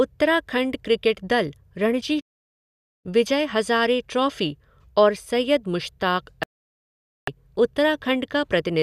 Uttarakhand cricket दल रणजी विजय Hazare trophy और सैयद मुश्ताक़ उत्तराखंड का